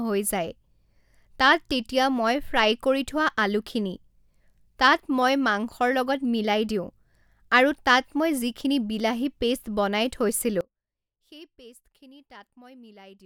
হৈ যায়, তাত তেতিয়া মই ফ্ৰাই কৰি থোৱা আলুখিনি, তাত মই মাংসৰ লগত মিলাই দিওঁ আৰু তাত মই যিখিনি বিলাহী পেষ্ট বনাই থৈছিলোঁ, সেই পেষ্টখিনি তাত মই মিলাই